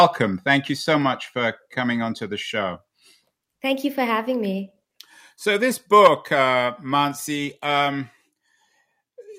welcome. Thank you so much for coming onto the show. Thank you for having me. So, this book, uh, Mansi, um,